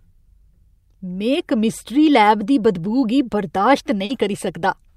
में chemistry lab दी बदबू गी बर्दाश्त नेईं करी सकदा।